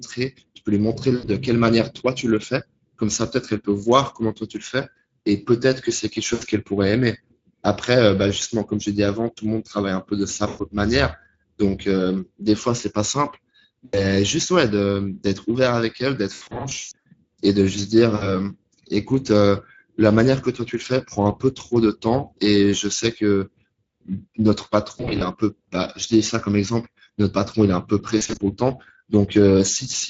montrer. Tu peux lui montrer de quelle manière toi tu le fais. Comme ça, peut-être elle peut voir comment toi tu le fais. Et peut-être que c'est quelque chose qu'elle pourrait aimer. Après, euh, bah, justement, comme je l'ai dit avant, tout le monde travaille un peu de sa propre manière. Donc, euh, des fois, c'est pas simple. Mais juste, ouais, de- d'être ouvert avec elle, d'être franche et de juste dire, euh, écoute, euh, la manière que toi tu le fais prend un peu trop de temps et je sais que notre patron, il est un peu, bah, je dis ça comme exemple, notre patron, il est un peu pressé pour le temps. Donc, euh, si, si